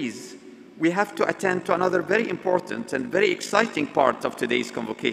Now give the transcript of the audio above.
degrees, we have to attend to another very important and very exciting part of today's convocation,